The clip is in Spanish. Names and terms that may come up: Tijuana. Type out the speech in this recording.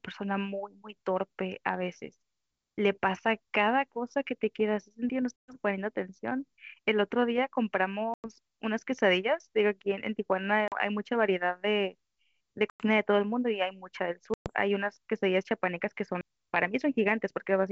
persona muy, muy torpe a veces. Le pasa cada cosa que te quedas. ¿Es en serio? ¿No estabas poniendo atención? El otro día compramos unas quesadillas. Digo, aquí en, en Tijuana hay hay mucha variedad de, de cocina de todo el mundo y hay mucha del sur. Hay unas quesadillas chapanecas que son, para mí son gigantes porque